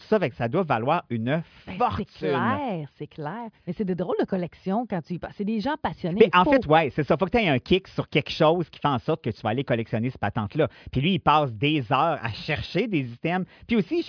ça. que ça doit valoir une ben, fortune. c'est clair, c'est clair. Mais c'est des drôles de collections quand tu y passes. C'est des gens passionnés. Ben, en fait, ouais, c'est ça. Faut que tu aies un kick sur quelque chose qui fait en sorte que tu vas aller collectionner ce patente-là. Puis lui, il passe des heures à chercher des items. Puis aussi, je